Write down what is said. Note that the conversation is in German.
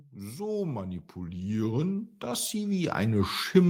so manipulieren, dass sie wie eine schimmernde